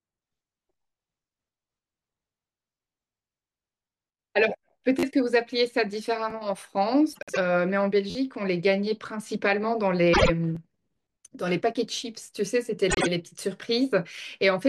Alors, peut-être que vous appeliez ça différemment en France, euh, mais en Belgique, on les gagnait principalement dans les, dans les paquets de chips. Tu sais, c'était les, les petites surprises. Et en fait,